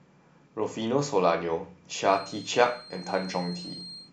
Rufino Soliano Chia Tee Chiak and Tan Chong Tee